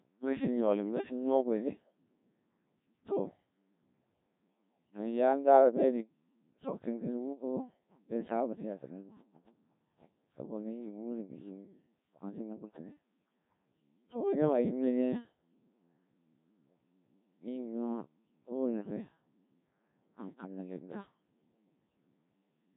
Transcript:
reshin nyu̱wo̱ li̱mda shi̱ nyu̱wo̱ bṵ e̱ di̱, to̱, na nyaa ndaa rab e̱ di̱, so̱kti̱n ki̱di̱ng mṵ kuwo di̱ nsawe̱ bṵti̱ a ti̱me̱l Maa, sabo na yim wṵ ni̱bi̱ yim kwangshi̱n na bṵtti̱n e̱. To̱ wo̱lyo̱ng a yim ne̱ nye̱ nyi̱ yim na kowenne di̱re a nkam ne̱ li̱mda,